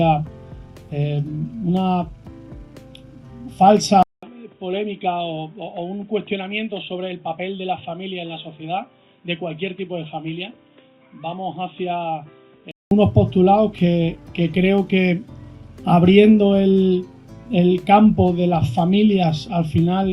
hacia eh, una falsa polémica o, un cuestionamiento sobre el papel de la familia en la sociedad, de cualquier tipo de familia. Vamos hacia eh, unos postulados que, creo que abriendo el campo de las familias al final